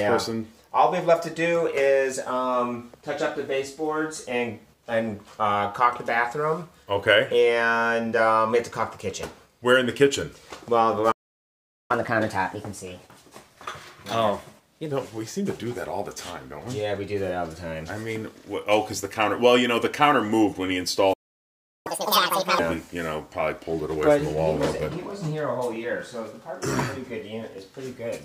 yeah. person. All we've left to do is um, touch up the baseboards and and uh, caulk the bathroom. Okay. And um, we have to caulk the kitchen. Where in the kitchen? Well, around the countertop, you can see. Oh. You know, we seem to do that all the time, don't we? Yeah, we do that all the time. I mean, oh, because the counter. Well, you know, the counter moved when he installed this new exactly, cabinet, so he probably, yeah. you know, probably pulled it away but from the wall a little bit. He wasn't here a whole year, so the part a pretty good unit. pretty good.